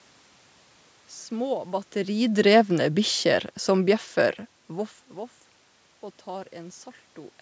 Små batteridrevne bikkjer som bjeffer, voff voff, og tar en salto